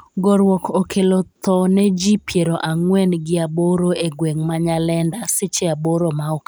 Goruok okelo tho ne ji piero ang'wen gi aboro e gweng' ma Nyalenda seche aboro ma